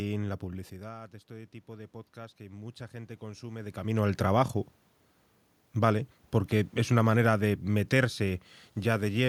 la publicidad, este tipo de podcasts que mucha gente consume de camino al trabajo, ¿vale? Porque es una manera de meterse ya de